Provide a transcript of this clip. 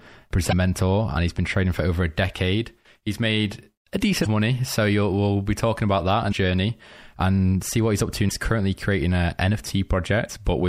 presenter, mentor, and he's been trading for over a decade. He's made a decent of money, so we'll be talking about that journey and see what he's up to currently creating an NFT project, but with